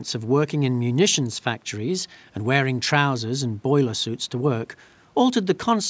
of working in munitions factories and wearing trousers and boiler suits to work altered the